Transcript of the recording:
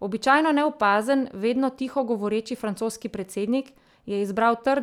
Običajno neopazen, vedno tiho govoreči francoski predsednik je izbral trde